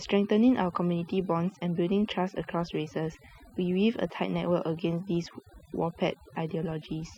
strengthening our community bonds and building trust across races we weave A tight network against these who warped ideologies